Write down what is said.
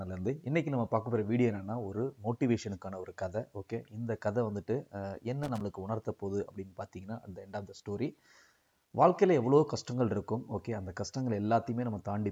சேனல்லேருந்து இன்றைக்கி நம்ம பார்க்க போகிற வீடியோ என்னென்னா ஒரு மோட்டிவேஷனுக்கான ஒரு கதை ஓகே இந்த கதை வந்துட்டு என்ன நம்மளுக்கு உணர்த்த போகுது அப்படின்னு பார்த்தீங்கன்னா அந்த எண்ட் ஆஃப் த ஸ்டோரி வாழ்க்கையில் எவ்வளோ கஷ்டங்கள் இருக்கும் ஓகே அந்த கஷ்டங்கள் எல்லாத்தையுமே நம்ம தாண்டி